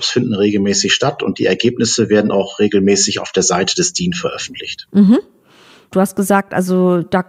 finden regelmäßig statt und die Ergebnisse werden auch regelmäßig auf der Seite des DIN veröffentlicht. Mhm. Du hast gesagt, also da